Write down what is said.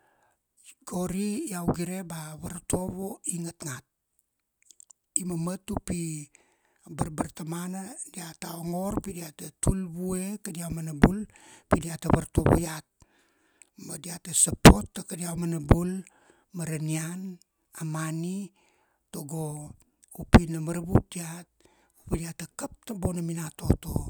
Gori iau gire ba vartovo i ngatngat. I mamat upi barbartamana diata ongor pi diata tul vue kadia mana bul pi diata vartovo iat, ma diata support ta kadia mana bul mara nian, a mani tago upi na maravut diat upi na maravut diat pi diata kap ta bona minatoto